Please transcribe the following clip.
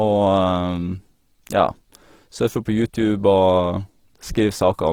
Og, ja, surfer på YouTube og skriver saker om